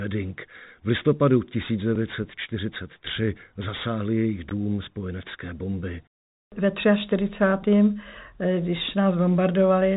Wedding. V listopadu 1943 zasáhli jejich dům spojenecké bomby. Ve 43. Eh, když nás bombardovali,